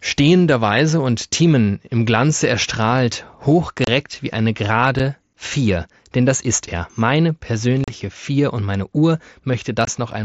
stehenderweise und Thiemen im Glanze erstrahlt, hochgereckt wie eine gerade Vier, denn das ist er, meine persönliche Vier und meine Uhr möchte das noch einmal